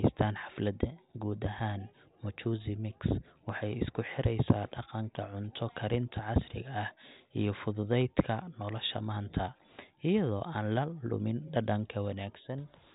raaxaystaan xafladda. Guud ahaan, mchuzi mix waxay isku xireysaa dhaqanka cunto karinta casriga ah iyo fududaydka nolosha maanta, iyadoo aan la lumin dhadhanka wanaagsan